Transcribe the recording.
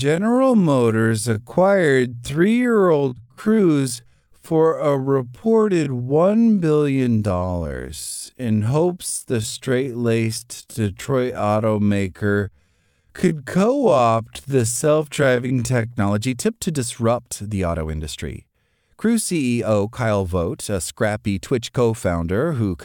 General Motors acquired three year old Cruise for a reported $1 billion in hopes the straight laced Detroit automaker could co opt the self driving technology tipped to disrupt the auto industry. Cruise CEO Kyle Vogt, a scrappy Twitch co founder who